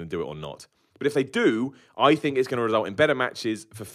going to do it or not. But if they do, I think it's going to result in better matches for